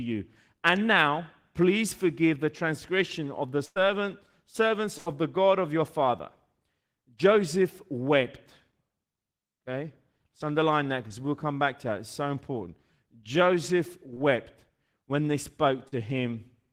you. And now, please forgive the transgression of the servant, servants of the God of your father. Joseph wept. Okay? Let's underline that because we'll come back to that. It's so important. Joseph wept when they spoke to him